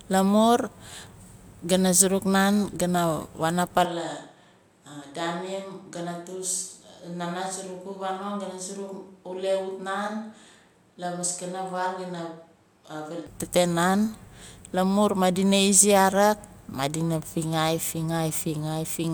lamur gana suruk nan gana waan apa la daanim gana tus nana surugu fanong gana suruk wulewut nan lamaskana vaal gan tete nan lamur madina izi kavik madina fingaai, fingaai. fingaai, fingaai.